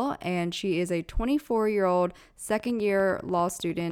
and she is a 24 year old second year law student